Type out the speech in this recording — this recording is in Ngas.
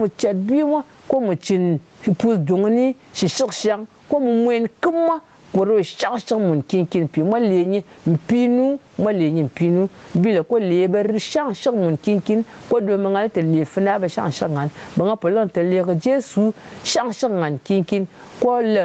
cet bi mwa. Ko mù cɨn pus dung kɨni shɨ shɨkshang. Ko mù mwèn kɨm mwa. Ko ɗa ɗo shangshlik ngàn nkìn-kin. Mpì mwa lè nyɨ mpi nu. Mwa lè nyɨ mpi-nu. Bi lē ko le ɓe rɨ shangshɨk mùn nkin-kin, ko ɗom ɓe nga lɨ tè lè fana ɓe shangshɨk ngan, ɓe nga pò lɨ kɨnɨ tè lè kɨ jesu shangshɨk ngàn nkin-kin ko lè